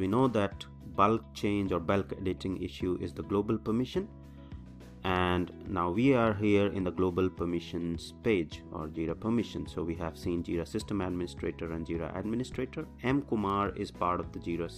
we know that bulk change or bulk editing issue is the global permission and now we are here in the global permissions page or Jira permission so we have seen Jira system administrator and Jira administrator M Kumar is part of the Jira